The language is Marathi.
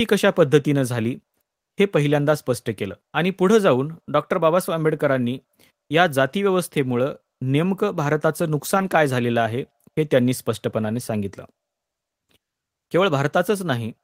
कशा पद्धतीनं झाली हे पहिल्यांदा स्पष्ट केलं आणि पुढं जाऊन डॉक्टर बाबासाहेब आंबेडकरांनी या जातीव्यवस्थेमुळं नेमकं भारताचं नुकसान काय झालेलं आहे हे त्यांनी स्पष्टपणाने सांगितलं केवळ भारताचंच नाही